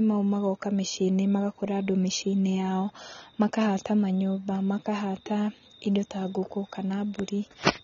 mau magoka mĩciĩ-inĩ magakora andũ mĩciĩ-inĩ yao, makahata manyũmba, makahata indo ta ngũkũ, kana mbũri